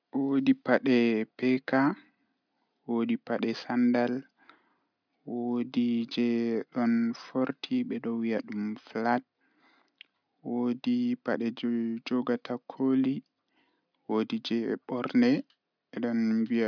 Taalel taalel jannata